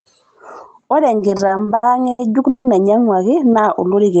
Ore enkitambaa ng'ejuk nainyang'uaki naa olorika